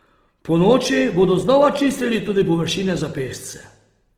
Ponoči bodo znova čistili tudi površine za pešce.